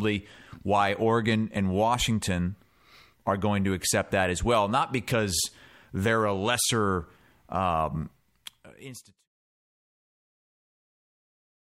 why Oregon and Washington are going to accept that as well. Not because they're a lesser um, institution or a lesser athletic department.